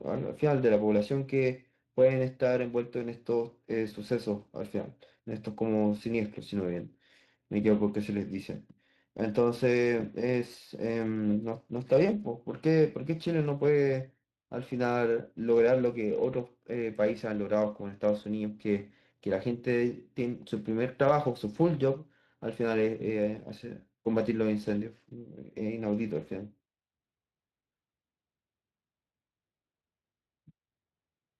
al al final de la población que pueden estar envueltos en estos eh, sucesos, al final, en estos como siniestros, sino bien me equivoco que se les dice. Entonces, es, em, no, no está bien, pues. ¿Por qué, por qué Chile no puede al final lograr lo que otros eh, países han logrado, como en Estados Unidos, que, que la gente tiene su primer trabajo, su full job, al final es eh, hacer- combatir los incendios? Es inaudito al final.